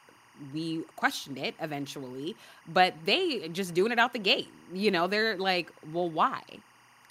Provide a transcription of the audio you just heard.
we questioned it eventually, but they just doing it out the gate. You know, they're like, well, why?